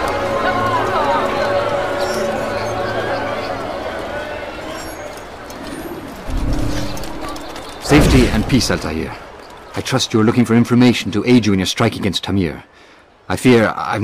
Safety and peace, Altair. I trust you're looking for information to aid you in your strike against Tamir. I fear I've